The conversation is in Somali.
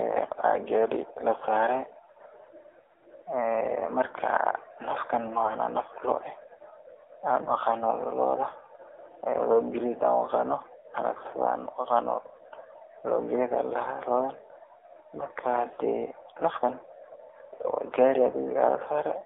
ayaa gaari lasaare, marka nafkan waa naf loo, looada gareed ayaa ladahaa, marka nafkan gaari ayaa lasaare,